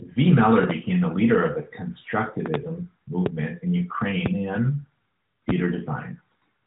V. Meller became the leader of the Constructivism movement in Ukrainian theater design.